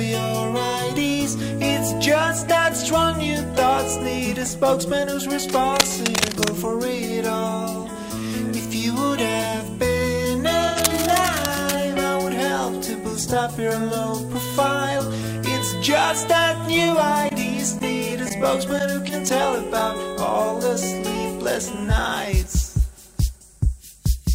your ideas It's just that strong new thoughts need a spokesman who's responsible for it all Stop your low profile It's just that new IDs need a spokesman who can tell about all the sleepless nights